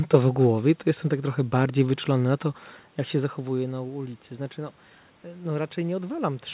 to w głowie, to jestem tak trochę bardziej wyczulony na to, jak się zachowuję na ulicy. Znaczy, no, no raczej nie odwalam